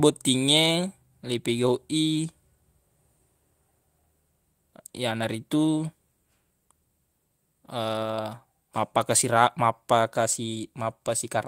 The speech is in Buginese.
bottingnge leipigauq i yanaritu mapakasira- mapakasi- mappasikarawa